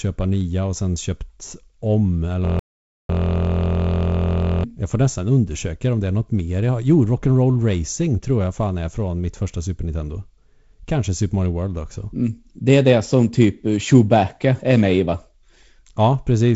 köpa nya och sen köpt om, eller Mm. Jag får nästan undersöka om det är något mer jag har. Jo, Rock'n'Roll Racing tror jag fan är från mitt första Super Nintendo. Kanske Super Mario World också. Mm. Det är det som typ Chewbacca är med i va? Ja, precis.